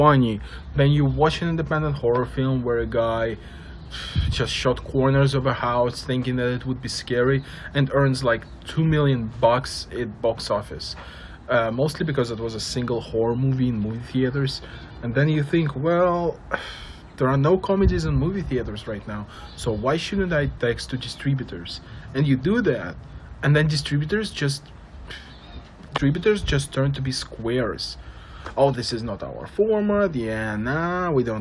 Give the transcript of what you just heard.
funny. Then you watch an independent horror film where a guy just shot corners of a house thinking that it would be scary and earns like 2 million bucks at box office uh, mostly because it was a single horror movie in movie theaters and then you think well there are no comedies in movie theaters right now, so why shouldn't I text to distributors? And you do that, and then distributors just distributors just turn to be squares. Oh, this is not our format. Yeah, nah, we don't